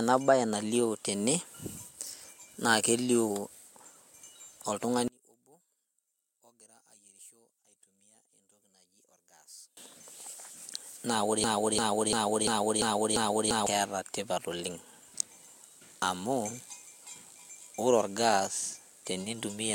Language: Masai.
ena baye nalio tene naa kelio oltung'ani obo ogira ayierisho aitumia entoki naji orgas naa ore keeta tipat oleng amu ore orgas tenintumia